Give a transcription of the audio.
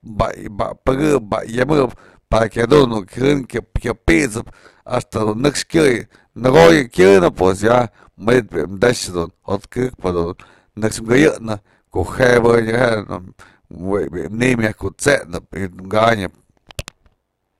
pa'apëkëp pa'ayëmëp para que jadun je jën kya pit'sëp a'axta du nëxk kyëy, nëkoyë kyënë, manytë bi'i te'ex je jo'ot këkpë jadun nëxk këyëjnë kujbënyëp jenëp, bi'i niy myaj kut'sejnëp manytë kanyëp